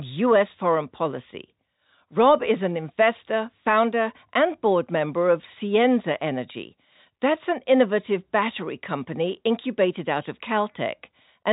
U.S. foreign policy. Rob is an investor, founder, and board member of Cienza Energy. That's an innovative battery company incubated out of Caltech. And